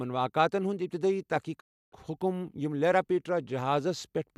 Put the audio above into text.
واقعاتَن ہنٛد ابتدٲیی تٔحقیٖقاتُک حُکُم یِم لیراپیٹرا جہازَس پٮ۪ٹھ